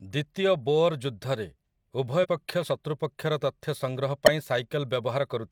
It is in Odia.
ଦ୍ୱିତୀୟ ବୋଅର୍ ଯୁଦ୍ଧରେ, ପକ୍ଷ ଶତୃପକ୍ଷର ତଥ୍ୟ ସଂଗ୍ରହ ପାଇଁ ସାଇକେଲ୍ ବ୍ୟବହାର କରୁଥିଲେ